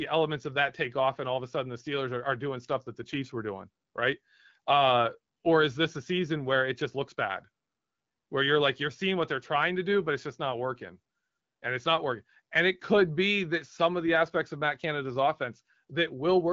elements of that take off and all of a sudden the Steelers are, are doing stuff that the Chiefs were doing, right? Uh, or is this a season where it just looks bad? where you're like you're seeing what they're trying to do, but it's just not working, and it's not working. And it could be that some of the aspects of Matt Canada's offense that will work